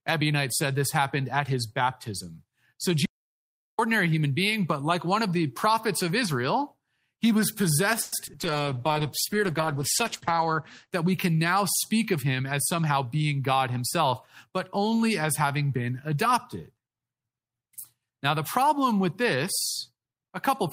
Ebionite said this happened at his baptism. So Jesus ordinary human being, but like one of the prophets of Israel, he was possessed uh, by the Spirit of God with such power that we can now speak of him as somehow being God himself, but only as having been adopted. Now, the problem with this, a couple